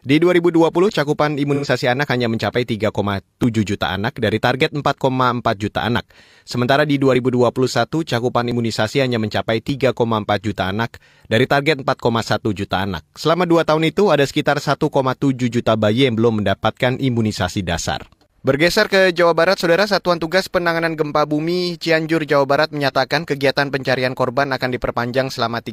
Di 2020 cakupan imunisasi anak hanya mencapai 3,7 juta anak dari target 4,4 juta anak. Sementara di 2021 cakupan imunisasi hanya mencapai 3,4 juta anak dari target 4,1 juta anak. Selama dua tahun itu ada sekitar 1,7 juta bayi yang belum mendapatkan imunisasi dasar. Bergeser ke Jawa Barat, Saudara Satuan Tugas Penanganan Gempa Bumi Cianjur, Jawa Barat menyatakan kegiatan pencarian korban akan diperpanjang selama